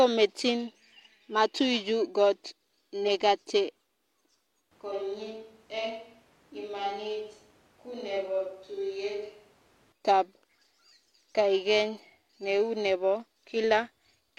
Kagometin, matuy juu got negatekonyen, eng imanit ku nebo tuiyet tab kaikeny neu nebo kila